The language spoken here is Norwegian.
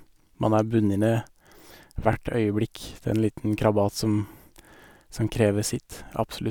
Man er bundet ned hvert øyeblikk til en liten krabat som som krever sitt, absolutt